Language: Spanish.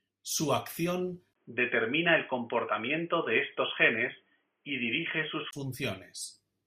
Su acción determina el comportamiento de estos genes y dirige sus funciones.